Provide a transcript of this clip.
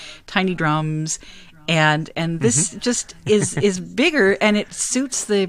tiny drums and and this mm-hmm. just is is bigger and it suits the